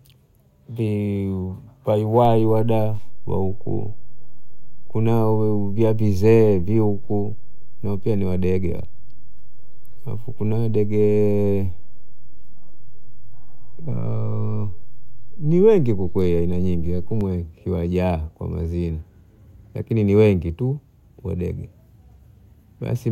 vi payuwayu wada wa huku kuna vyapi zee huku nao pia ni wadege wale, halafu kuna wadege ni wengi kwa kweli ni aina nyingi nikung'we nikwajaa kwa mazini lakini wengi tu wadege. Basi